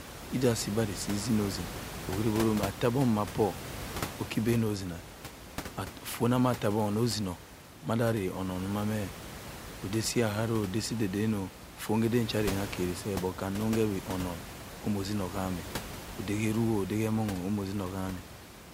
okwiri beh atabona mbo pu kebeh otina. afuna ye atabona otinu marare onong fu mareh, odisi aro odesidadeno, ofu ka eden cha asang akere se but kam nsogbeh onong mmo-otimu. Okameh odeh ke eruk oden kd emongh mmotima kwam-eh